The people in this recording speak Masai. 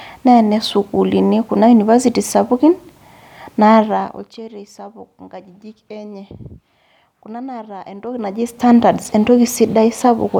nene sukuulini kuna University sapukin, naata olchetei sapuk inkajijik enye. Kuna naata entoki naji standard entoki sidai sapuk